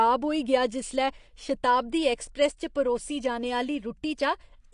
खराब होई गेआ जिसलै शताब्दी ऐक्सप्रैस्स च परोसी जाने आह्‌ली रुट्टी चा